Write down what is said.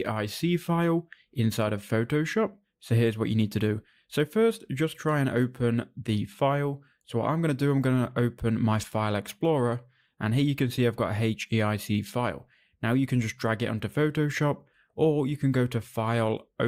file inside of Photoshop. So here's what you need to do. So first, just try and open the file. So what I'm going to do, I'm going to open my file explorer. And here you can see I've got a HEIC file. Now you can just drag it onto Photoshop or you can go to file